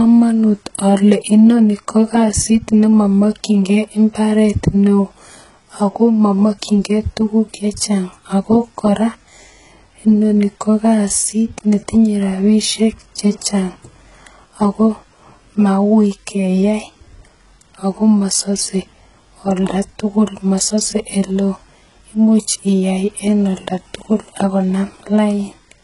komonut olee inoni ko kasit nemomokying'e imbaret neoo, ak ko momokying'e tukuk chechang, ak ko kora inoni ko kasit netinye rabishek chechang, ak ko mawuii keyai ak ko mosose oldatukul, mosose elewoo, imuch iyai en oldatukul ak konam lain.